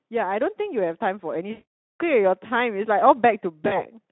ya I don't think you have time for anything looking at your time it's like all back to back